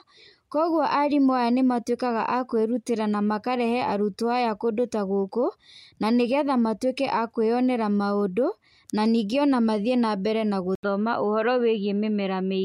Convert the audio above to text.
kũogũo arĩmũ aya nĩmatwĩkaga akwĩrũtĩra na makarehe arũtwo aya kũndũ ta gũkũ nanĩgetha matwĩke a kwĩyonera maũndũ na ningĩ ona mathiĩ na mbere na gũthoma ũhoro wĩgiĩ mĩmera